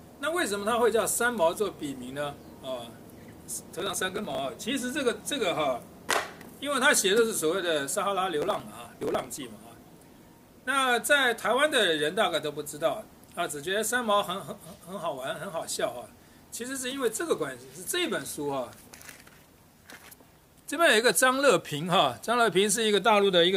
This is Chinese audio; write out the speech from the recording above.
那为什么他会叫三毛做笔名呢？啊，头上三根毛其实这个这个哈，因为他写的是所谓的《撒哈拉流浪》啊，《流浪记》嘛啊，那在台湾的人大概都不知道啊，只觉得三毛很很很很好玩，很好笑啊，其实是因为这个关系，是这本书啊。这边有一个张乐平哈，张乐平是一个大陆的一